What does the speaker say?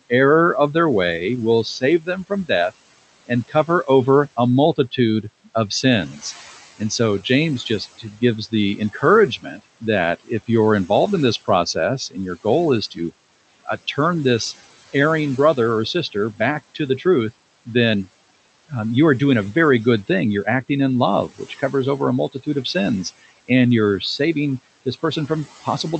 error of their way will save them from death and cover over a multitude of sins. And so James just gives the encouragement that if you're involved in this process and your goal is to uh, turn this erring brother or sister back to the truth, then um, you are doing a very good thing. You're acting in love, which covers over a multitude of sins, and you're saving this person from possible